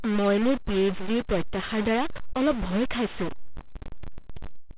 মই মোৰ পিএইচডিৰ প্ৰত্যাশাৰ দ্বাৰা অলপ ভয় খাইছোঁ।